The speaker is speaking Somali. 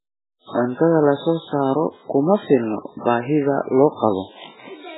Cuntada la soo saaray kuma filna baahida loo qabo.